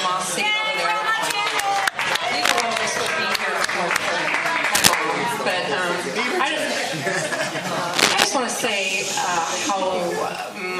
Grandma sitting over there. Neither one of us would be here for my mom, but um, I just, just want to say uh, how